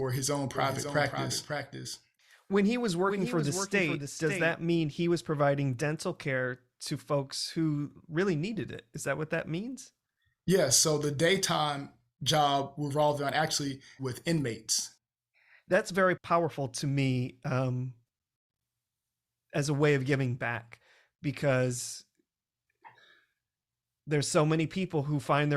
his own private practice. When he was working for the state, does that mean he was providing dental care to folks who really needed it? Is that what that means? Yes. Yeah, so the daytime job revolved around actually with inmates. That's very powerful to me um, as a way of giving back because there's so many people who find their